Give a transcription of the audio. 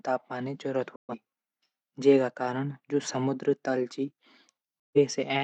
तापमाने जरूरत जैका कारण जू समुद्रीतल च वे से